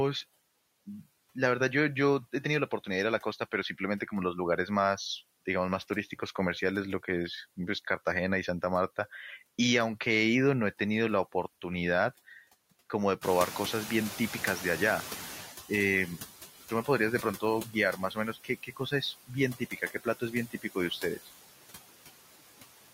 la verdad, yo, yo he tenido la oportunidad de ir a la costa, pero simplemente como los lugares más, digamos, más turísticos, comerciales, lo que es pues, Cartagena y Santa Marta. Y aunque he ido, no he tenido la oportunidad como de probar cosas bien típicas de allá. Eh, ¿tú me podrías de pronto guiar más o menos qué, qué cosa es bien típica, qué plato es bien típico de ustedes?